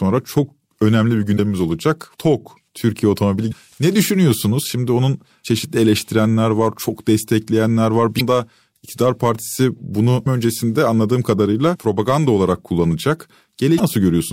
sonra çok önemli bir gündemimiz olacak. TOK Türkiye Otomobili Ne düşünüyorsunuz? Şimdi onun çeşitli eleştirenler var, çok destekleyenler var. Bir da iktidar partisi bunu öncesinde anladığım kadarıyla propaganda olarak kullanacak. Geleceğini nasıl görüyorsunuz?